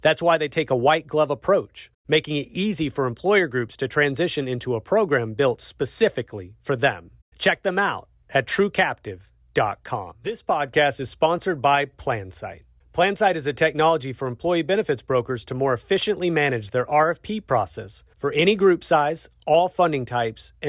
That's why they take a white glove approach, making it easy for employer groups to transition into a program built specifically for them. Check them out at truecaptive.com. This podcast is sponsored by PlanSight. PlanSight is a technology for employee benefits brokers to more efficiently manage their RFP process for any group size, all funding types, and